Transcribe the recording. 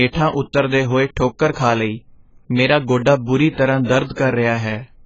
ਹੇਠਾਂ ਉਤਰਦੇ ਹੋਏ ਠੋਕਰ ਖਾ ਲਈ। ਮੇਰਾ ਗੋਡਾ ਬੁਰੀ ਤਰ੍ਹਾਂ ਦਰਦ ਕਰ ਰਿਹਾ ਹੈ।